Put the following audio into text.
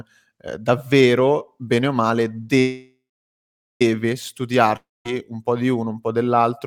eh, davvero, bene o male, deve studiarsi un po' di uno, un po' dell'altro,